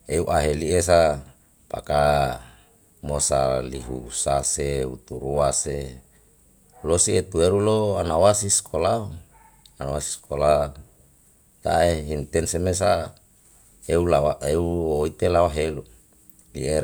eu ahelie sa paka mosa lihu sa se huturua se losi etueru lo anawasi skola anawasi skola tae himten semesa eu lawa eu oite lawa helu liere